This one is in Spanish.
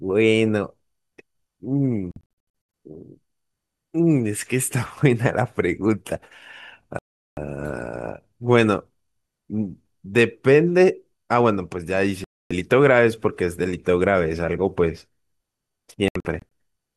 Bueno. mm, mm, es que está buena la pregunta. Ah, bueno. Mm, Depende. Ah, bueno, pues ya dices, delito grave es porque es delito grave, es algo pues siempre.